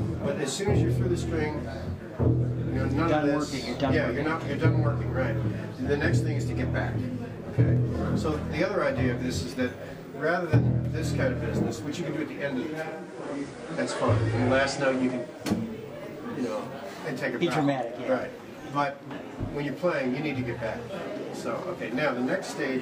But as soon as you're through the string, you're, know, none are done of this, working. You're done yeah, working. you're not. You're done working, right? The next thing is to get back. Okay. So the other idea of this is that rather than this kind of business, which you can do at the end of the tune, that's fine. The last note you can, you know, and take a Be bow. dramatic, yeah. Right. But when you're playing, you need to get back. So, okay, now the next stage